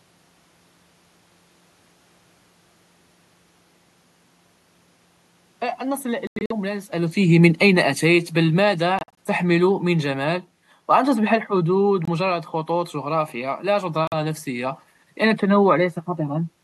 أن نصل إلى يوم لا نسأل فيه من أين أتيت بل ماذا تحمل من جمال وأن تصبح الحدود مجرد خطوط جغرافية لا جدران نفسية لأن التنوع ليس خطرا